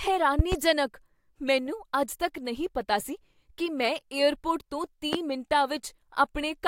ਹੈਰਾਨੀਜਨਕ! ਮੈਨੂੰ ਅੱਜ ਤੱਕ ਨਹੀਂ ਪਤਾ ਸੀ ਕੀ ਮੈਂ ਏਅਰਪੋਰਟ ਤੋਂ ਤੀਹ ਮਿੰਟਾਂ ਵਿੱਚ ਆਪਣੇ